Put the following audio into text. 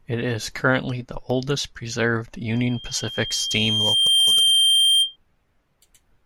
It is currently the oldest preserved Union Pacific steam locomotive.